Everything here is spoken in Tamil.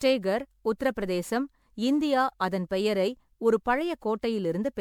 ஃபதேகர், உத்தரப் பிரதேசம், இந்தியா அதன் பெயரை ஒரு பழைய கோட்டையிலிருந்து